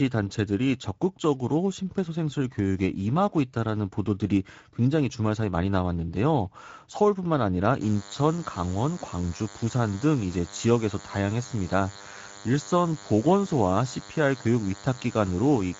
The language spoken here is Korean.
단체들이 적극적으로 심폐소생술 교육에 임하고 있다라는 보도들이 굉장히 주말 사이 많이 나왔는데요. 서울뿐만 아니라 인천, 강원, 광주, 부산 등 이제 지역에서 다양했습니다. 일선 보건소와 CPR 교육 위탁 기관으로 이